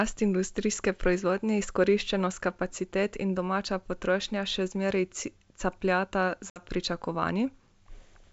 rast industrijske proizvodnje, izkoriščenost kapacitet in domača potrošnja še vedno capljata pričakovanji.